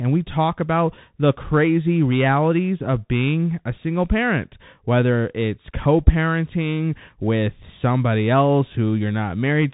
and we talk about the crazy realities of being a single parent, whether it's co parenting with somebody else who you're not married